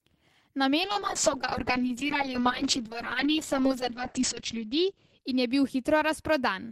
Namenoma so ga organizirali v manjši dvorani samo za dva tisoč ljudi in je bil hitro razprodan.